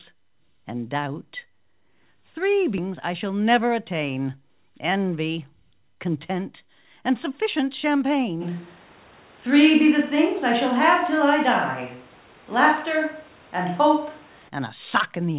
and doubt. Three be things I shall never attain envy, content, and sufficient champagne. Three be the things I shall have till I die laughter, and hope, and a sock in the